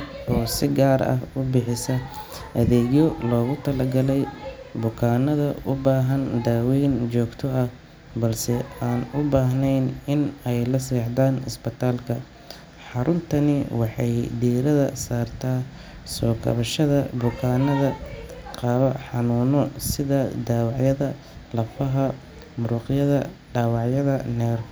oo si gaar ah u bixisa adeegyo loogu talagalay bukaanada u baahan daaweyn joogto ah balse aan u baahnayn in ay la seexdaan isbitaalka. Xaruntani waxay diiradda saartaa soo kabashada bukaanada qaba xanuunno sida dhaawacyada lafaha, muruqyada, dhaawacyada neerfaha,